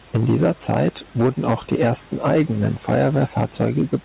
In dieser Zeit wurden auch die ersten eigenen Feuerwehrfahrzeuge gebaut.